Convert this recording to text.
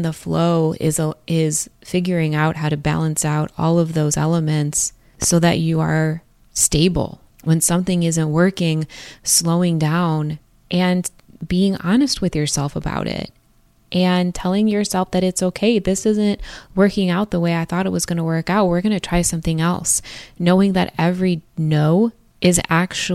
the flow is a, is figuring out how to balance out all of those elements so that you are stable when something isn't working slowing down and being honest with yourself about it and telling yourself that it's okay this isn't working out the way i thought it was going to work out we're going to try something else knowing that every no is